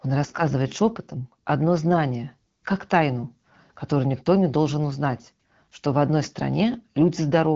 Он рассказывает шепотом одно знание, как тайну, которую никто не должен узнать, что в одной стране люди